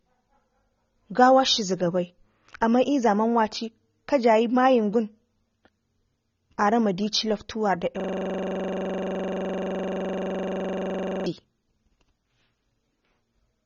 gawakshi ziga bai amman i'zaman waci ka jayi mayən gun arama daci loktu wara da